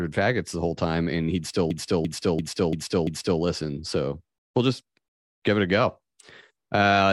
faggots the whole time, and he'd still listen. So we'll just give it a go. Uh,